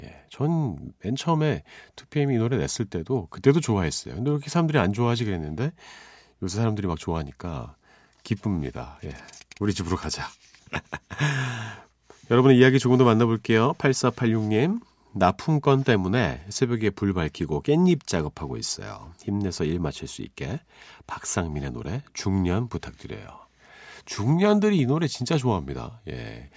예. 전맨 처음에 2PM이 이 노래 냈을 때도 그때도 좋아했어요. 근데 이렇게 사람들이 안 좋아하시겠는데 요새 사람들이 막 좋아하니까 기쁩니다. 예. 우리 집으로 가자. 여러분의 이야기 조금 더 만나볼게요. 8486님. 납품건 때문에 새벽에 불 밝히고 깻잎 작업하고 있어요. 힘내서 일 마칠 수 있게 박상민의 노래 중년 부탁드려요. 중년들이 이 노래 진짜 좋아합니다. 예.